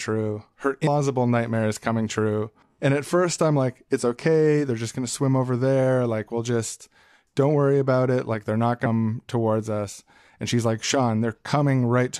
true. Her implausible nightmare is coming true. And at first, I'm like, it's okay. They're just going to swim over there. Like, we'll just don't worry about it. Like, they're not going come towards us. And she's like, Sean, they're coming right